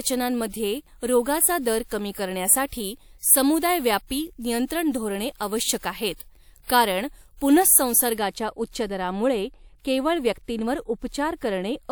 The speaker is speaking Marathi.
रचनांमध्ये, रोगाचा दर कमी करण्यासाठी समुदाय व्यापी नियंत्रण धोरणे आवश्यक आहेत, कारण पुनहसंसर्गाच्या उच्च दरामुळे केवळ व्यक्तींवर उपचार करणे